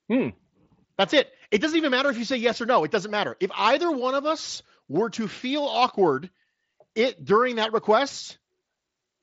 Hmm. That's it. It doesn't even matter if you say yes or no. It doesn't matter. If either one of us were to feel awkward it during that request,